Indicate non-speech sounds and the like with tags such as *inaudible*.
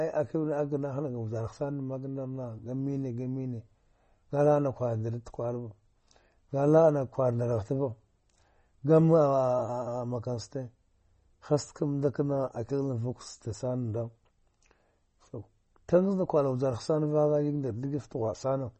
ay akil da ak ganah nam vjarha sana mak nda na ga mine ga mine naa-la’a nak war ndri fkwarva nya la’a nak war ndar ghatva yam a’a makanste hast kamnda kna akil vuk sta sana nda tu tun znda kwar vjarha sana *unintelligible* yag nddar didafta ghwa’a sana